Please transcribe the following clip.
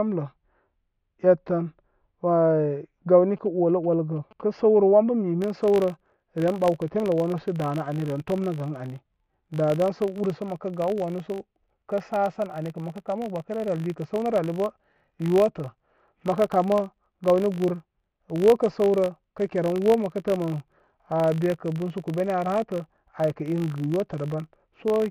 temlə. Etə, ə'ə gawni kə' olə olgə ə səwrə, wan bə mimin səw ə ren ɓawkə temlə, wanu sə danə ami ren tomnəgə pa dan sə ur sə mə kə gaw wanusə kə sasan ani kə' mə kə kamu gbaakə ryə rə liikə səwnərə, ali bə yotə mə kə kamə gawni gur wokə səwrə kə kerəm mə kə təə mə a'a be kə bunsuku beni aa rə, ai kə i kə' i gɨ yotə rə ban. Sə